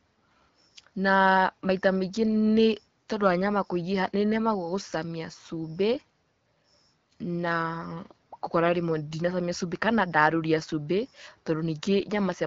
na maita maingĩ nĩ tondũ wa nyama kũingĩha nĩnemagwo gũcicamia cumbĩ na ngakora rĩmwe ndinacamia cumbĩ kana ndarũria cumbĩ tondũ ningĩ nyama